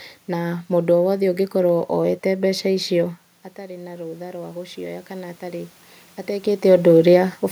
na mũndũ wothe ũngĩkorwo oete mbeca icio atarĩ na rũtha rwa gũcioya kana atarĩ, atekĩte ũndũ ũrĩa